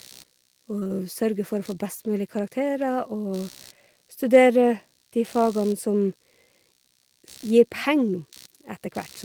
Og sørge for å få best mulig karakterer og studere de fagene som s gir penger etter hvert